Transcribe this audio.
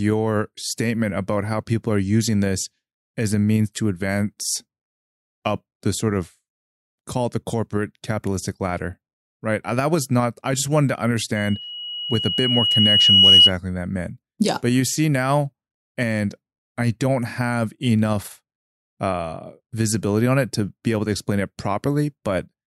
your statement about how people are using this as a means to advance up the sort of call it the corporate capitalistic ladder, right? Uh, that was not, I just wanted to understand with a bit more connection what exactly that meant. Yeah. But you see now, and I don't have enough uh, visibility on it to be able to explain it properly. But